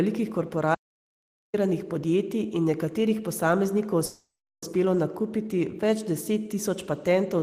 velikih korporacij, bankrotiranih podjetij in nekaterih posameznikov uspelo nakupiti več deset tisoč patentov